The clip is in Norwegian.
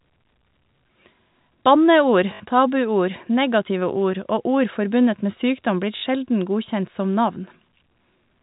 Banneord, tabuord, negative ord og ord forbundet med sykdom blir sjelden godkjent som navn.